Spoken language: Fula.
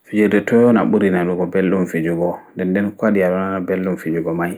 Fijirte toi on a ɓuri nanugo ɓelɗum fijugo nɗen nɗen ko waɗi a ɗo nana ɓelɗum fijugo mai